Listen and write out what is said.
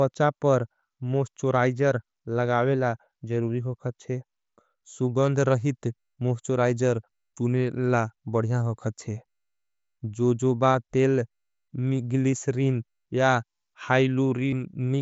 तवचा पर मोस्चोराइजर लगावेला ज़रूरी होगाथ है। सुगंध रहित मोस्चोराइजर पुनेला बढ़िया होगाथ है। जोजोबा तेल मिगलिशरीन या हाइलूरीमिक